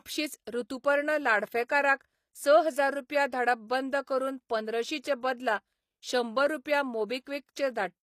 आपशींच ऋतुपर्ण लाडफेकाराक स हजार रुपया धाडप बंद करून पंद्रशी चे बदला शंबर रुपया मोबीक्विक चेर धाडटा?